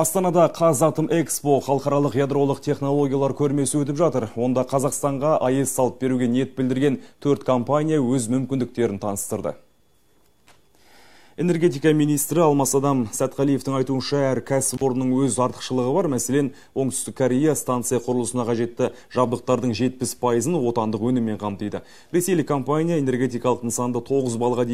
Астанада Қазатым Экспо халықаралық ядролық технологиялар көрмесі өтіп жатыр. Онда Қазақстанға айыз салып беруге ниет білдірген төрт компания өз мүмкіндіктерін таныстырды. Энергетика министрі Алмас Адам Сәтқалиевтің айтуынша әр кәсіпорынның өз артықшылығы бар. Мәселен, оңтүстік Корея станция құрылысына қажетті жабдықтардың 70 пайызын отандық өніммен қамтиды. Ресейлік компания энергетикалық нысанды 9 балға